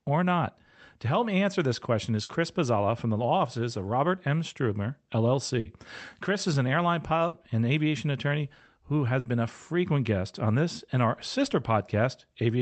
or not? To help me answer this question is Chris Pezalla from the law offices of Robert M. Strumor, LLC. Chris is an airline pilot and aviation attorney who has been a frequent guest on this and our sister podcast, Aviation